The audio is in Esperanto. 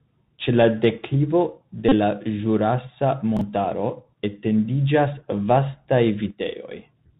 Ĉe la deklivo de la Ĵurasa Montaro etendiĝas vastaj vitejoj.